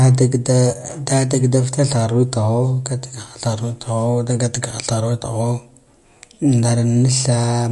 dadik dadik da futa th nghar wetigho gatgaha thaghar witigho da gatga haghar witiho ndar nitha